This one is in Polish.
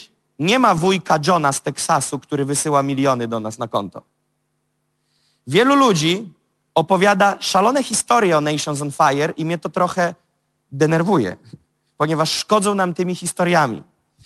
nie ma wujka Johna z Teksasu, który wysyła miliony do nas na konto. Wielu ludzi opowiada szalone historie o Nations on Fire i mnie to trochę denerwuje, ponieważ szkodzą nam tymi historiami.